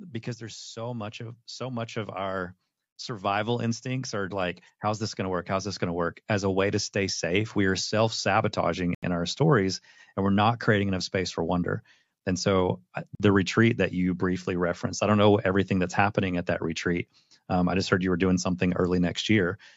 because there's so much of so much of our survival instincts are like, how's this going to work? How's this going to work? As a way to stay safe, we are self sabotaging in our stories and we're not creating enough space for wonder. And so uh, the retreat that you briefly referenced, I don't know everything that's happening at that retreat. Um, I just heard you were doing something early next year.